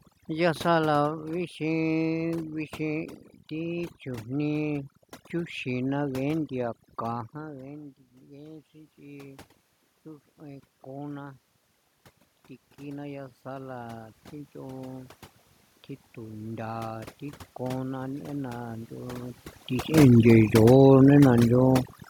Nyaa sala bixi bixi thi chujni chuxina ngee nthia kajan ngee nthi xin xin nch'i tsoxr'ueen kona thikina yaasa la thi nch'on thi thu ntha thikona nena nch'on thix'in ncheeyoo nena nchoo